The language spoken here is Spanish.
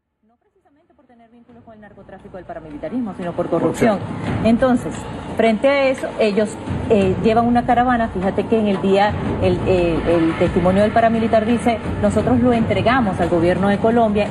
no precisamente por tener vínculos con el narcotráfico del paramilitarismo, sino por corrupción. Entonces, frente a eso, ellos eh, llevan una caravana, fíjate que en el día el, eh, el, testimonio del paramilitar dice, nosotros lo entregamos al gobierno de Colombia,